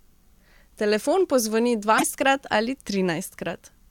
Telefon pozvoni dvanajstkrat ali trinajstkrat.